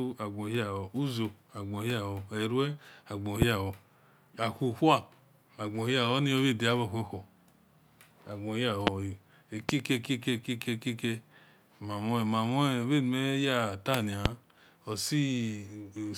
agn hio uzeo agnhio erue agnhio awho wha agnhio oniovadia ohu-hu agnhio kake kake kake mamunvanmeyatani osi